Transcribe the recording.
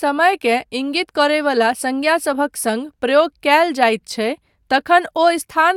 समयकेँ इंगित करयवला संज्ञासभक सङ्ग प्रयोग कयल जाइत छै तखन ओ स्थानकेँ